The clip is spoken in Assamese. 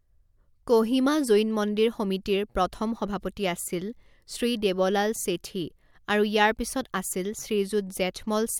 কোহিমা জৈন মন্দিৰ সমিতিৰ প্ৰথম সভাপতি আছিল শ্ৰী দেৱলাল ছেঠী আৰু ইয়াৰ পিছত আছিল শ্ৰীযুত জেঠমল